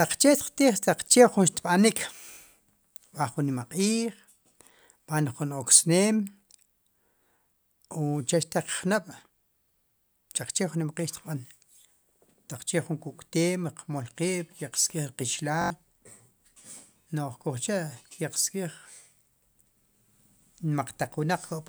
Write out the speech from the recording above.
Taq che xtiq tiij, taq che jun xtb'anik, xtb'an jun nimaq'iij, xtb'an jun oksneem, uche xtel qjnob' xaq che jun nima q'iij xtiqb'an, taq che jun ku'kteem, qmol qiib'kiq sk'ij ri qichilaal, no'j kuj cha'ki'qsk'iij, nmaq taq wnaq